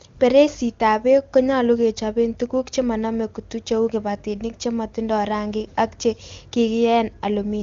Bereisit ab beek konyolu kechoben tuguuk chemonome kutuu cheu kibatinik chebotindoo rangiik ak che kikiyaaen aluminiam.